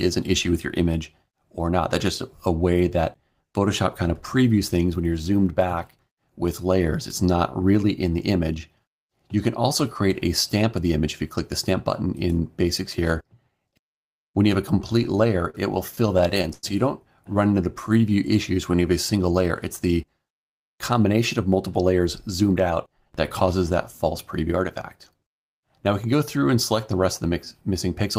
is an issue with your image or not. That's just a way that Photoshop kind of previews things when you're zoomed back with layers. It's not really in the image. You can also create a stamp of the image if you click the stamp button in Basics here, when you have a complete layer, it will fill that in. So you don't run into the preview issues when you have a single layer. It's the combination of multiple layers zoomed out that causes that false preview artifact. Now we can go through and select the rest of the missing pixels